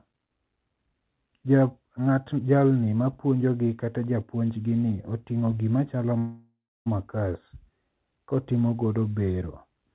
jalni mapuonjogi kata japuonj gi oting'o gima chalo makas kotimo godo bero.